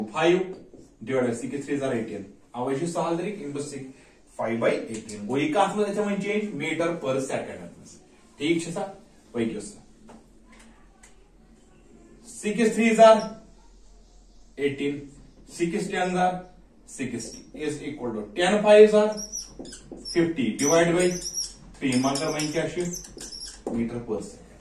five divide by six three जार eighteen अवे सहल तरीक into six five by eighteen गो ये कथ मे चेंज मीटर पर सेकंड ठीक है सर वही सिक्स थ्री जार एटीन सिक्स टेन जार sixty is equal to ten five जार फिफ्टी डिवाइड बाय थ्री मगर वह क्या मीटर पर